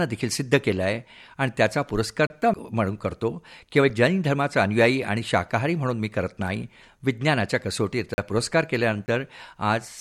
देखील सिद्ध केलं आहे आणि त्याचा पुरस्कर्ता म्हणून करतो केवळ जैन धर्माचा अनुयायी आणि शाकाहारी म्हणून मी करत नाही विज्ञानाच्या कसोटीचा पुरस्कार केल्यानंतर आज